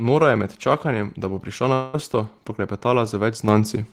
Nora je med čakanjem, da bo prišla vrsto, poklepetala z več znanci.